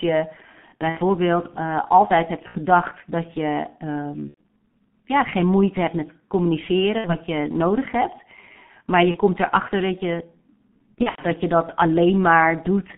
je bijvoorbeeld eh, altijd hebt gedacht dat je ehm, ja, geen moeite hebt met communiceren wat je nodig hebt. Maar je komt erachter dat je, ja, dat je dat alleen maar doet